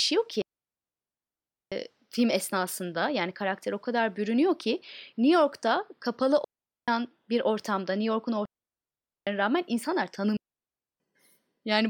değişiyor ki e, film esnasında yani karakter o kadar bürünüyor ki New York'ta kapalı olmayan bir ortamda New York'un ortasına rağmen insanlar tanımıyor. Yani